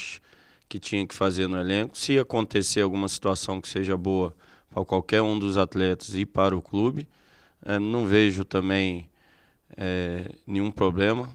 que tinha que fazer no elenco. Se acontecer alguma situação que seja boa para qualquer um dos atletas e para o clube, é, não vejo também é, nenhum problema.